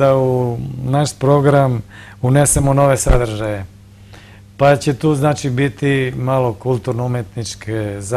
da u naš program unesemo nove sadržaje. Pa će tu znači biti malo kulturno-umetničke